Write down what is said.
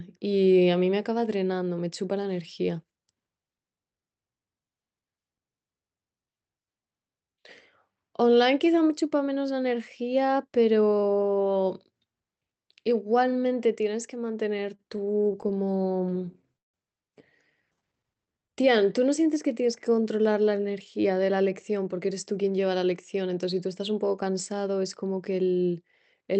y a mí me acaba drenando, me chupa la energía. Online quizá me chupa menos energía, pero igualmente tienes que mantener tú como... Tian, tú no sientes que tienes que controlar la energía de la lección porque eres tú quien lleva la lección. Entonces, si tú estás un poco cansado, es como que el, el